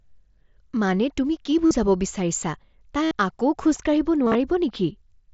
মানে তুমি কি বুজাব বিচাৰিছা? তাই আকৌ খোজ কাঢ়িব নোৱাৰিব নেকি?